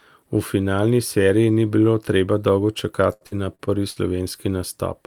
V finalni seriji ni bilo treba dolgo čakati na prvi slovenski nastop.